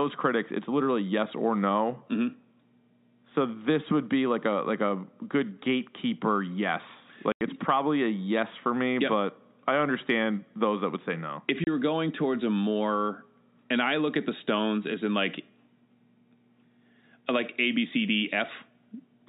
those critics, it's literally yes or no. Mm-hmm. So this would be like a like a good gatekeeper yes. Like it's probably a yes for me, yep. but I understand those that would say no. If you were going towards a more and I look at the Stones as in like like A B C D F,